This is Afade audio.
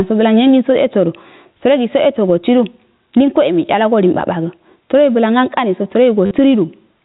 anso nyiyengən sotse sodu sərogi tao go sidu lenko e mei tchalago do lunbabə səroji blan arkani səro go sirido